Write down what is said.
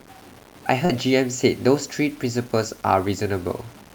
I heard G M said those three principles are reasonable